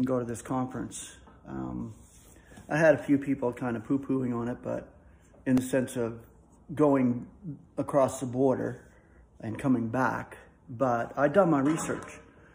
go to this conference. Um, I had a few people kind of poo-pooing on it, but in the sense of going across the border and coming back. But I done my research.